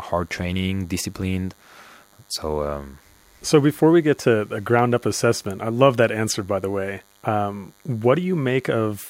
hard training disciplined so, um, so before we get to a ground up assessment, I love that answer, by the way. Um, what do you make of,